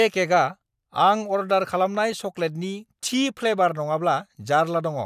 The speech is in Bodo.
केकआ आं अर्डार खालामनाय चकलेटनि थि फ्लेवार नङाब्ला जार्ला दङ!